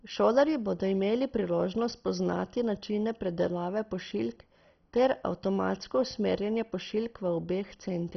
Šolarji bodo imeli priložnost spoznati načine predelave pošiljk ter avtomatsko usmerjanje pošiljk v obeh centrih.